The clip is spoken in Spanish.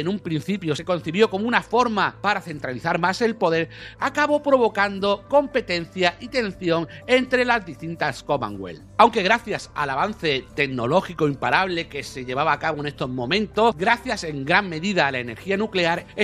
en un principio se concibió como una forma para centralizar más el poder, acabó provocando competencia y tensión entre las distintas Commonwealth. Aunque gracias al avance tecnológico imparable que se llevaba a cabo en estos momentos, gracias en gran medida a la energía nuclear,